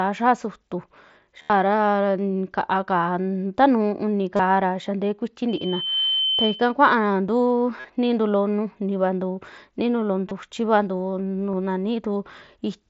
xi'a sutuu, xiaara ka'a káa ta nu'u uní káa ra xaa nte'e kutii ntiina, ya ika kuaantu ni'intu loo nujuni vantu ni'intu loo ntuchi vantu, naa nni'itu